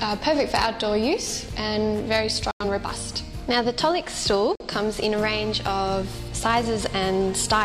uh, perfect for outdoor use and very strong and robust. Now the Tolix stool comes in a range of sizes and